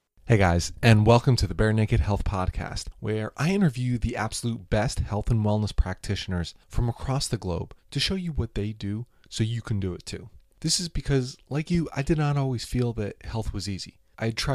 Hey guys, and welcome to the Bare Naked Health Podcast, where I interview the absolute best health and wellness practitioners from across the globe to show you what they do so you can do it too. This is because, like you, I did not always feel that health was easy. I had tried